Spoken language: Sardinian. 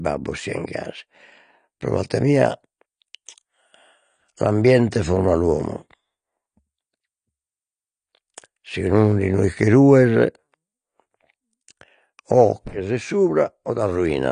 babbos sien gasi, pro parte mia s'ambiente forma l'uomo, segundu inue che rues o che ses subra o t'arruinan